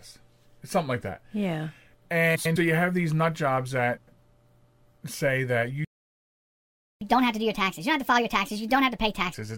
us. It's something like that. Yeah. And so you have these nut jobs that say that you don't have to do your taxes. You don't have to file your taxes. You don't have to pay taxes. It's